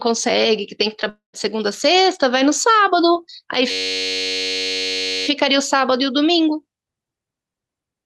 consegue, que tem que trabalhar de segunda a sexta, vai no sábado. Aí ficaria o sábado e o domingo.